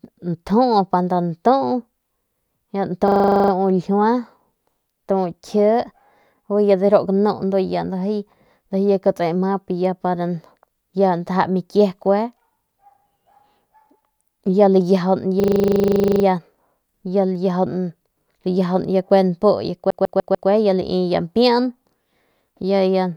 pa ntjuu lantu lijuiua lantu kjie juy deru gnu tse amap deru ya ndaja mikie ndaja ya liguiajan mpu ya ljguiajan